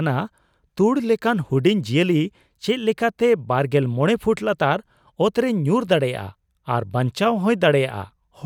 ᱠᱟᱱᱟ ᱛᱩᱲ ᱞᱮᱠᱟᱱ ᱦᱩᱰᱤᱧ ᱡᱤᱭᱟᱹᱞᱤ ᱪᱮᱫ ᱞᱮᱠᱟᱛᱮ ᱒᱕ ᱯᱷᱩᱴ ᱞᱟᱛᱟᱨ ᱚᱴᱨᱮᱭ ᱧᱩᱨ ᱫᱟᱲᱮᱭᱟᱜᱼᱟ ᱟᱨ ᱵᱟᱧᱪᱟᱣ ᱦᱚᱸᱭ ᱛᱟᱦᱮᱸ ᱫᱟᱲᱮᱭᱟᱜᱼᱟ ᱾